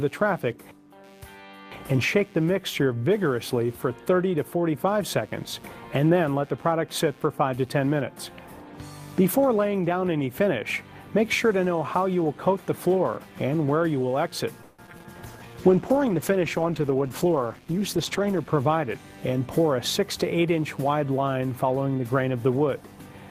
the traffic and shake the mixture vigorously for 30 to 45 seconds and then let the product sit for 5 to 10 minutes. Before laying down any finish, make sure to know how you will coat the floor and where you will exit. When pouring the finish onto the wood floor, use the strainer provided and pour a 6 to 8 inch wide line following the grain of the wood.